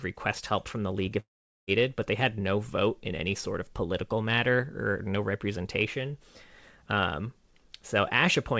request help from the League if invaded, but they had no vote in any sort of political matter or no representation. Um, so Ashe appoints